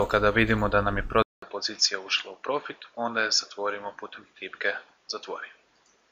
kada vidimo da nam je prodajna pozicija ušla u profit, onda je zatvorimo putem tipke zatvori.